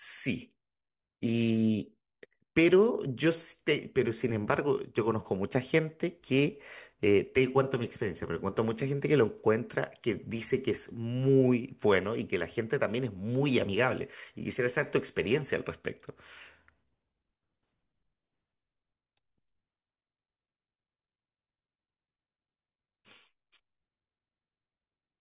sí. Y, Pero yo, sí te- pero sin embargo, yo conozco mucha gente que, eh, te cuento mi experiencia, pero cuento mucha gente que lo encuentra, que dice que es muy bueno y que la gente también es muy amigable. Y quisiera saber tu experiencia al respecto.